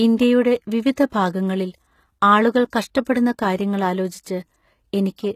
ഇന്ത്യയുടെ വിവിധ ഭാഗങ്ങളിൽ ആളുകൾ കഷ്ടപ്പെടുന്ന കാര്യങ്ങൾ ആലോചിച്ച് എന്നതിൽ എനിക്ക്